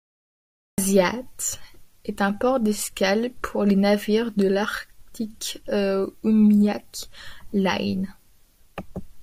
Aasiaat est un port d'escale pour les navires de l'Arctic Umiaq Line.